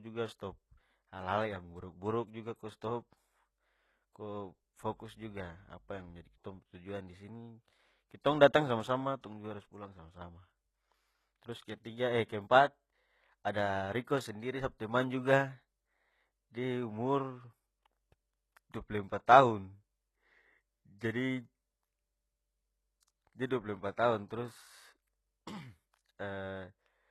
juga stop hal-hal yang buruk-buruk juga ko stop. Ko fukus juga apa yang menjadi ketong pu tujuan disini, ketong dua datang sama-sama, tong dua harus pulang sama-sama. Trus keempat, ada riko sendiri, sa pu teman juga, de umur dua puluh empat tahun. Jadi, de dua puluh empat tahun, trus